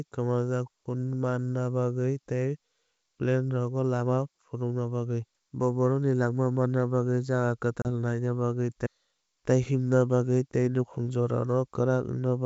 kwmajak phone manna bagwi tei planerokno lama phurwna bagwibo. Bo borokrokno lama manna bagwi jaga kwtal naina bagwi tei himna bagwi tei nakhumung jorao kwrak wngna